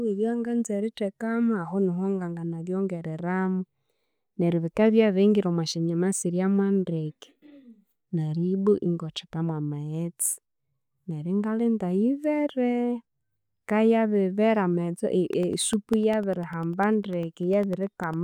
ebyanganza erithekamu aho niho nganganabyongereramu, neryo bikabya byabiringira omo syanyama sirya mwandeke, neryo ibbwa ingatheka mwamaghetse, neryo ingalinda yibere, yikabya yabibera amaghetse e esupu yabihamba ndeke yabirikamatha,